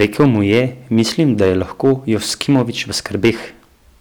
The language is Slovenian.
Rekel mu je: "Mislim, da je lahko Joksimović v skrbeh.